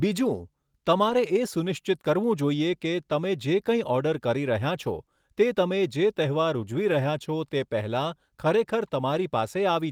બીજું, તમારે એ સુનિશ્ચિત કરવું જોઈએ કે તમે જે કંઈ ઑર્ડર કરી રહ્યાં છો તે તમે જે તહેવાર ઉજવી રહ્યાં છો તે પહેલાં ખરેખર તમારી પાસે આવી